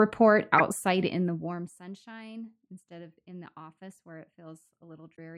report outside in the warm sunshine instead of in the office where it feels a little dreary